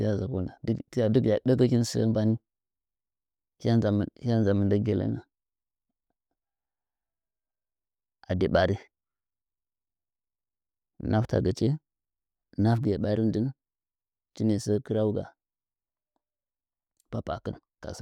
dɨgɨya dɚkɚkɨh sɚ mbani hɨya nza mɨndɚ gellengen adi ɓarih dɨn hɨchɨnɨ sɚ kɨryau ga papa akɨn kasɚ